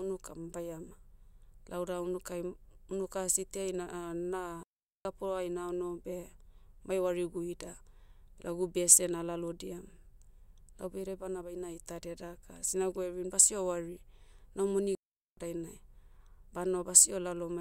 unuka ma baiama. Lauda unukaim- unuka city ai na- na- singapore ai nano beh, mai warigu ida. Lagu bese nalalodiam. Laube edebana baina itadia daka sinagu erin basio wari. Lau moni dainai, bano basio lalomai.